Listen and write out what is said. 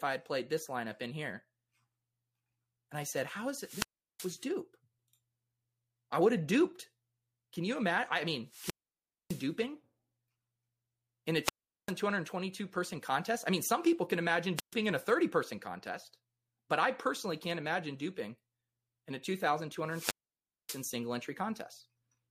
I had played this lineup in here? And I said, how dupe? I would have duped can you imagine? I mean, duping in a 2,222 person contest? I mean, some people can imagine duping in a 30 person contest, but I personally can't imagine duping in a 2,222 single entry contest.